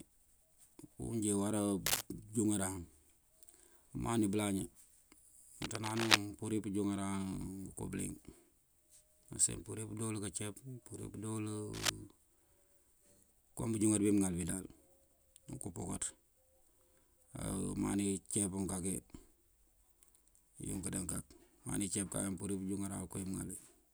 udie uwara pëjungaran umáani bëlaña umëţ naamëwuŋ mpurir. pëjuŋara wul ngëko bëliëng usee mpurësir pëdowul kacep, mpurësir pëdo wul com bëjuŋar bimëŋal bi dal uko pocat aa umáani cepwun kake yunkdan kake umáani cep kake mpurir pëjuŋaran ukowi mgalwi